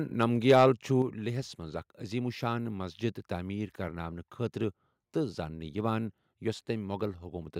نمگیال چھُ لیہہ ہَس منٛز اکھ عظیم الشان مسجد تعمیٖر كرناونہٕ خٲطرٕ تہٕ زاننہٕ یِوان، یوٚسہٕ تٔمہِ مو٘غل حکومتس